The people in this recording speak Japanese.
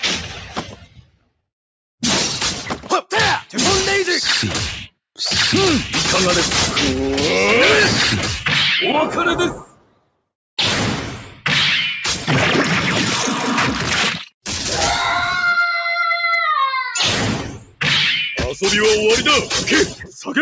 うんがですお別れです遊びは終わりだ叫